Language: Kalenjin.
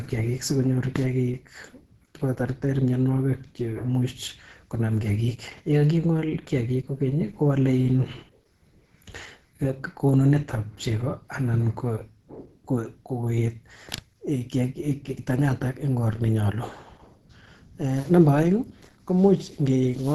ap kiakiik asikopit konyor kiakiik koterter mianwogik che imuch konam kiakiik. Ye kaking'ol kiakik kokeny i, kowale konunet ap cheko anan ko koet tabyatak eng' or ne nyalu . Ngi